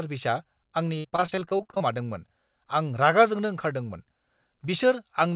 सार्भिसआ आंनि पार्सेलखौ खोमादोंमोन, आं रागा जोंनो ओंखारदोंमोन, बिसोर आंनो